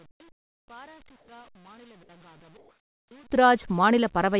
பாராசிங்கா மாநில விலங்காகவும், தூத்ராஜ் மாநில